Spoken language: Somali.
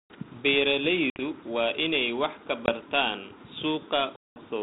Beeraleydu waa inay wax ka bartaan suuqa soo